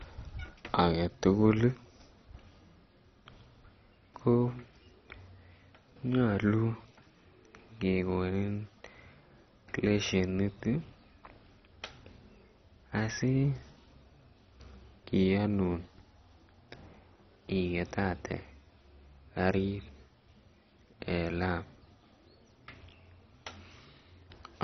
agetugul ii ko nyoluu kegonin leshenit ii asi kiyonun igetate garit en lam